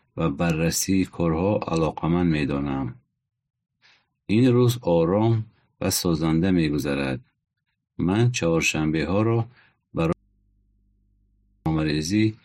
ва баррасии корҳо алоқаманд медонам. Ин рӯз ором ва созанда мегузарад. Ман чаҳоршанбеҳоро барои барномарезӣ